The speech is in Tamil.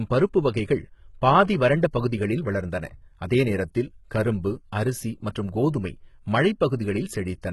பருப்பு வகைகள் பாதி வறண்ட பகுதிகளில் வளர்ந்தன, அதே நேரத்தில் கரும்பு, அரிசி மற்றும் கோதுமை மழை பகுதிகளில் செழித்தன.